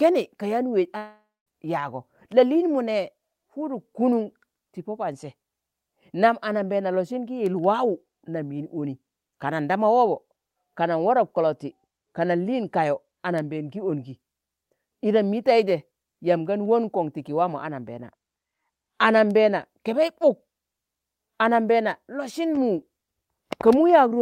keni ka yaan weej yaago la'liinmu ne, puduk kunuṇ ti popanse, nam anambeena losin gi yil waa wu nam yin oni kanan da ma wọbọ, kanan wọrọp kọloti, kana liin kayọ ananbeen ki ongi idam miteiji yamb gan won koṇ ti ki waa mo ananbeena. Anambẹẹna kẹbẹi, ɓuk, anambẹẹna lọsịn mu ka mu, yaag ro-